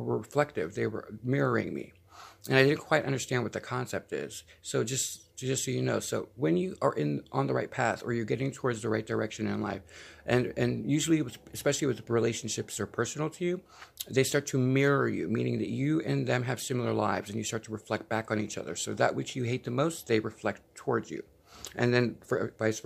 were reflective, they were mirroring me. And I didn't quite understand what the concept is. So, just just so you know. So when you are in on the right path or you're getting towards the right direction in life, and and usually with, especially with relationships that are personal to you, they start to mirror you, meaning that you and them have similar lives, and you start to reflect back on each other. So that which you hate the most, they reflect towards you, and then for, vice